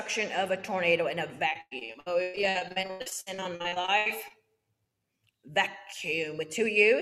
suction of a tornado in a vacuum. Oh, yeah, men want to sin on my life. Vacuum with two U's.